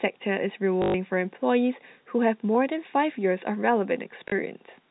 sector is rewarding for employees who have more than five years of relevant experience